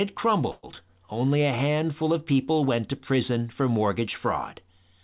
it crumbled, only a handful of people went to prison for mortgage fraud.